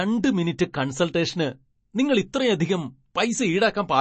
രണ്ട് മിനിറ്റ് കൺസൾട്ടേഷന് നിങ്ങൾ ഇത്രയധികം പൈസ ഈടാക്കാൻ